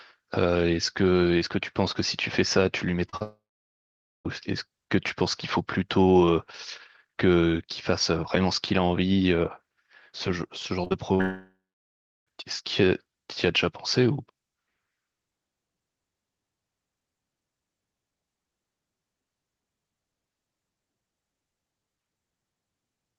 Euh, est-ce que est-ce que tu penses que si tu fais ça, tu lui mettras est-ce que tu penses qu'il faut plutôt euh, que qu'il fasse vraiment ce qu'il a envie? euh, ce, ge- ce genre de problématique, est-ce que tu as déjà pensé ou...